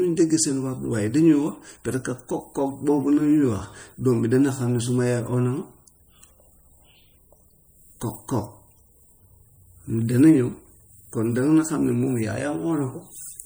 dégg seen wax waaye dañoo parce que kok kok kok boobu noonu ñuy wax doom bi dana xam ne suma yaay oo na ma. Kok kok loolu dana ñëw kon dana xam ne moom yaayam woo na ko